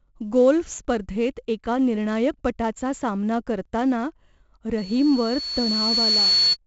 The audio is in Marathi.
गोल्फ स्पर्धेत एका निर्णायक पटाचा सामना करताना रहीमवर तणाव आला.